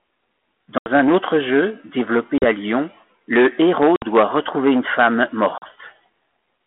Dans un autre jeu, développé à Lyon, le héros doit retrouver une femme morte.